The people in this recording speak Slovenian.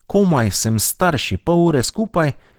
Komaj sem s starši pol ure skupaj,